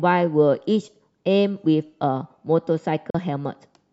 wife were each armed with a motorcycle helmet